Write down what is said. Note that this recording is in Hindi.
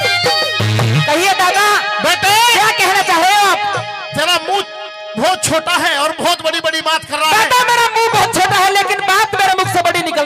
छोटा है और बहुत बड़ी बड़ी बात कर रहा है मेरा मुंह बहुत छोटा है लेकिन बात मेरे मुख से बड़ी निकलती